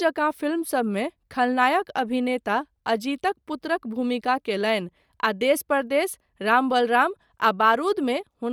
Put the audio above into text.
जकाँ फिल्मसबमे खलनायक अभिनेता अजीतक पुत्रक भूमिका कयलनि आ 'देस परदेस', 'राम बलराम' आ 'बारूद' मे